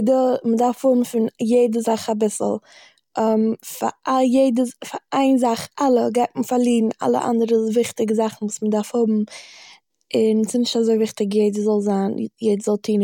יעדע- מ'דארף האבן פון יעדע זאך אביסל. פאר יעדע- איין זאך אלע גייט מען פארלירן אלע אנדערע וויכטיגע זאכן וואס מ'דארף האבן און ס'איז נישט אזוי וויכטיג יעדער זאל זיין- יעדער זאל טוהן